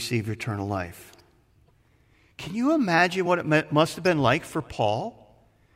receive eternal life. Can you imagine what it must have been like for Paul